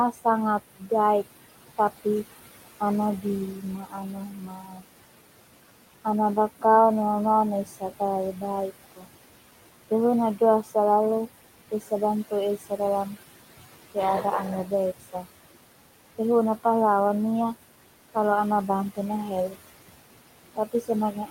sangat baik tapi ana bi ma ana Mae. Ana bakawan no nano Anan esa Talalu baik boe. Tehuna duas selalu esa bantu esa dalam keadaan lobek sa. Tehun a pahlawan ia kalo ana bantu nahele, tapi semakin ana